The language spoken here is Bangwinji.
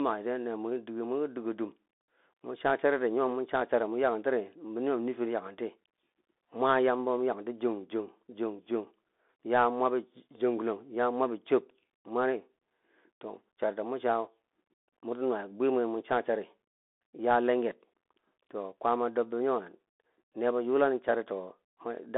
ki dugo dum, mo cha chari, di nyomon mo cha chari yakentiri bo nyimon niifir yakenti mwa yambo mo yakenti jong jong jong jong, ya mwabi jonglong ya mwabi chok, to charito mo cha mo nyomom bwi mwi mocha chari ya lenger, nyomn kwama dobbo yno nebo yulan charito wo,